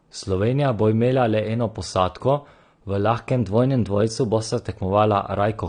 Slovenija bo imela le eno posadko, v lahkem dvojnem dvojcu bosta tekmovala Rajko